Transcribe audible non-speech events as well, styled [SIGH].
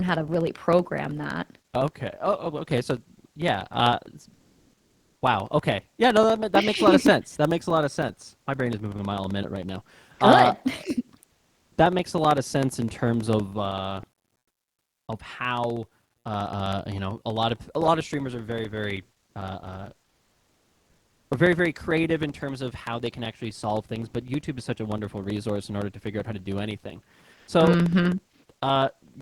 how to really program that. Okay. Oh, oh okay. So yeah, uh, Wow. Okay. Yeah. No, that that makes a lot of [LAUGHS] sense. That makes a lot of sense. My brain is moving a mile a minute right now. Uh, Good. Uh, [LAUGHS] that makes a lot of sense in terms of uh, of how uh, uh you know a lot of a lot of streamers are very very uh, are very very creative in terms of how they can actually solve things. But YouTube is such a wonderful resource in order to figure out how to do anything. So. Mm-hmm. you said